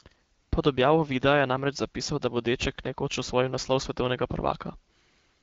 Pod objavo videa je namreč zapisal, da bo deček nekoč osvojil naslov svetovnega prvaka.